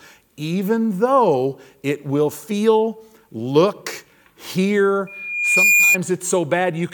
even though it will feel, look, hear. Sometimes it's so bad you